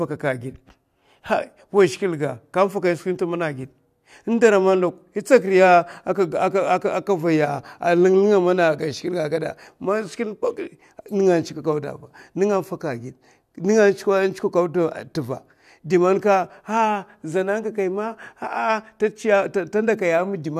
faka gid, wa zhigilè ga hay kavay skwi nta agid mbèla man yè tsk riy aka vay linlinga mèn. man awa zhigilè nènga a faka agid nènga a tsuko ka a tèva di man ah zana gakayè ma ah tandakayè a midè